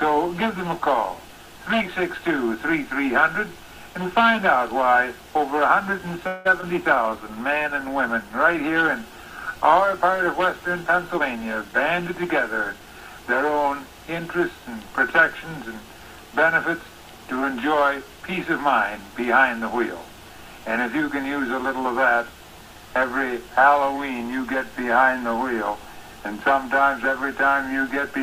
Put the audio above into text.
So give them a call, 362-3300 and find out why over 170,000 men and women right here in our part of western Pennsylvania banded together their own interests and protections and benefits to enjoy peace of mind behind the wheel. And if you can use a little of that, every Halloween you get behind the wheel, and sometimes every time you get